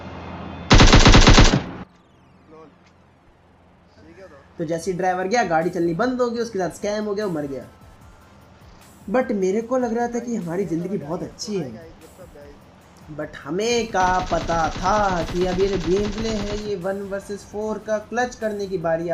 तो जैसे ही ड्राइवर गया गाड़ी चलनी बंद हो गई उसके साथ स्कैम हो गया वो मर गया बट मेरे को लग रहा था कि हमारी ज़िंदगी बहुत अच्छी है बट हमें का पता था कि अब ये जो गेम प्ले है ये वन वर्सेस फोर का क्लच करने की बारी